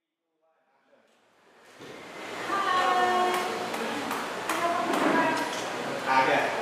Three, two, one, action. À kìa,